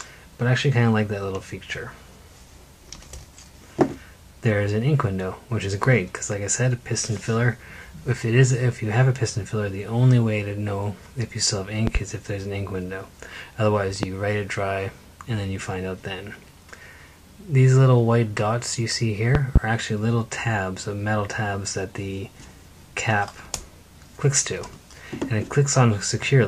but I actually kind of like that little feature. There's an ink window, which is great because, like I said, a piston filler. If it is, if you have a piston filler, the only way to know if you still have ink is if there's an ink window. Otherwise, you write it dry, and then you find out then these little white dots you see here are actually little tabs of uh, metal tabs that the cap clicks to and it clicks on securely.